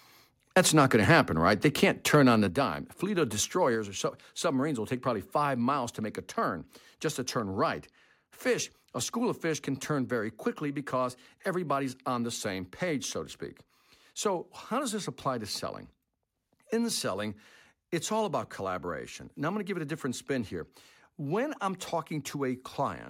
that's not going to happen, right? They can't turn on the dime. A fleet of destroyers or sub- submarines will take probably five miles to make a turn, just to turn right. Fish, a school of fish can turn very quickly because everybody's on the same page, so to speak. So, how does this apply to selling? In the selling, it's all about collaboration. Now, I'm going to give it a different spin here. When I'm talking to a client,